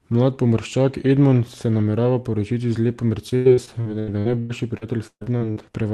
Mlad pomorščak Edmond se namerava poročiti z lepo Mercedes, vendar ga najboljši prijatelj Fernand